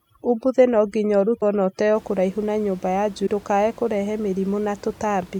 Umbuthĩ no nginya ũrutwo na ũteo kũraihu na nyũmba ya njui ndũkae kũrehe mĩrimũ na tũtambi.